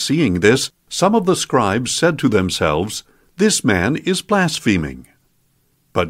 seeing this, some of the scribes said to themselves, This man is blaspheming. But